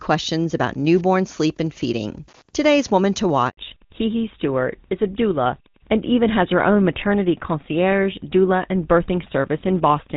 questions about newborn sleep and feeding. Today's woman to watch, Hee Hee Stewart, is a doula and even has her own maternity concierge, doula, and birthing service in Boston